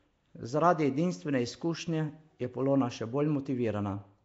Zaradi edinstvene izkušnje je Polona še bolj motivirana.